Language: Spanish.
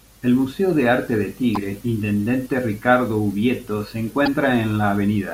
El Museo de Arte de Tigre Intendente Ricardo Ubieto se encuentra en la Av.